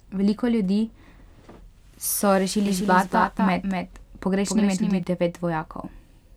Veliko ljudi so rešili iz blata, med pogrešanimi je tudi devet vojakov.